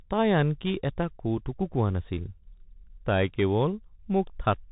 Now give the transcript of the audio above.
তাই আনকি এটা কৌতুকো কোৱা নাছিল, তাই কেৱল মোক ঠাট্টাহে